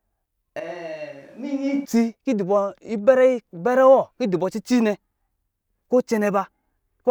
minyi itsi ki yi di bɔ cici ne, kɔ̄ cɛnɛ ba, kɔ̄